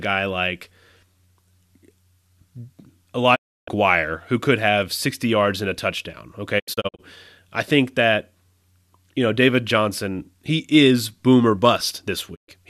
guy like Elijah McGuire, who could have 60 yards and a touchdown. Okay, so I think that you know David Johnson he is boom or bust this week.